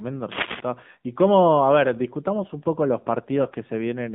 tremendo resultado. Y cómo, a ver, discutamos un poco los partidos que se vienen